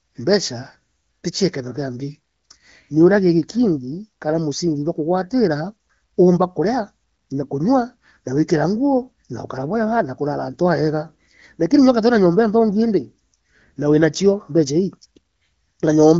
Mbecca. ticio ikenokia Nthi. niuura kirigiking ikanamusingi jwakugwatira umbakurea nakunyua nawikiranguo nagukarabwega nakurara antuaega. Lakini inyauka ithirawina nyumba inthongiindi. nawinachio. mbecca iii. na nyumba